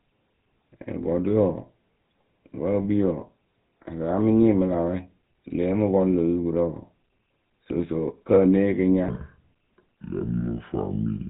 Bɔŋ vɔdǝ we wɔɔ wǝ́ e kpii wǝǝ asɛ a mɨ nyɩ ɩ mɨ lä wɛ lë a mɨ pɔrʊ lö yupurǝ wǝǝ sooso kǝ́ wǝ́ née yee kɨ ŋ́ nya lǝmɨ mɨ famii